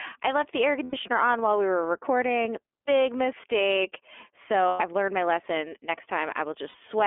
I left the air conditioner on while we were recording. Big mistake. So I've learned my lesson. Next time I will just